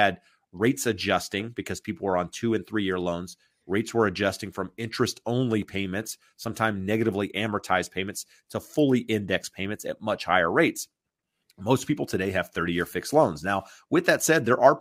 had rates adjusting because people were on two and three year loans. Rates were adjusting from interest only payments, sometimes negatively amortized payments, to fully indexed payments at much higher rates. Most people today have 30 year fixed loans. Now, with that said, there are